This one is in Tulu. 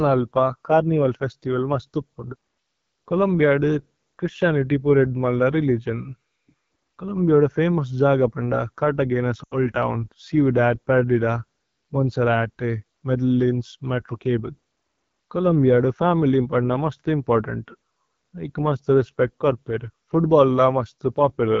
നല്പ, ചര്നിവല് ഫേസ്തിവല് മസ്തു പോദു। കോലുമ്ബിഅ ദ ഛ്രിസ്തിഅനിത്യ് പോരേദ് മല്ല രേലിഗിഓന്। കോലുമ്ബിഅ ദ ഫമോഉസ് ജഗ പോന്ദ, Cartagena's old town, Ciudad, Perdida, Monserrate, Medellin's metro cable. Colombia ദ ഫമില്യ്മ് പോന്ദ മസ്തു ഇമ്പോര്തന്ത്। ഏക് മസ്തു രേസ്പേച്ത് കര്പേരു, ഫൂത്ബല്ല് ല മസ്തു പോപുലര്